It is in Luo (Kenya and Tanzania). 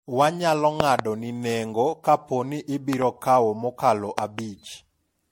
wanyalo ng'ado ni nengo kapo ni ibiro kawo mokalo abich